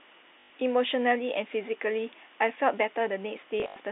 emotionally and physically I felt better the next day after